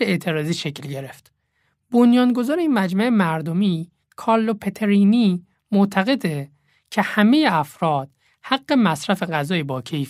اعتراضی شکل گرفت. بنیانگذار این مجمع مردمی کارلو پترینی معتقده که همه افراد حق مصرف غذای با